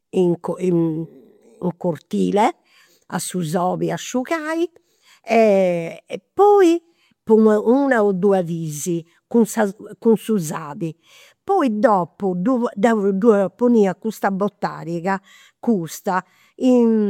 in in cortile a su soli a asciugai, e poi po una o duas dis cun sa cun su sali. Poi dopo ddu poniat custa botariga custa in